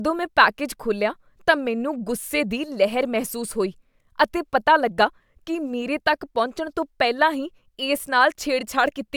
ਮੈਂ ਪੈਕੇਜ ਖੋਲ੍ਹਿਆ ਤਾਂ ਮੈਨੂੰ ਗੁੱਸੇ ਦੀ ਲਹਿਰ ਮਹਿਸੂਸ ਹੋਈ ਅਤੇ ਪਤਾ ਲੱਗਾ ਕੀ ਮੇਰੇ ਤੱਕ ਪਹੁੰਚਣ ਤੋਂ ਪਹਿਲਾਂ ਹੀ ਇਸ ਨਾਲ ਛੇੜਛਾੜ ਕੀਤੀ